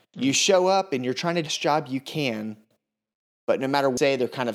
Hmm. You show up and you're trying to do best job you can, but no matter what say, they're kind of